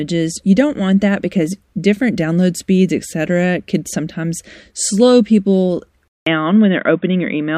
images. You don't want that because different download speeds, etc., could sometimes slow people down when they're opening your email.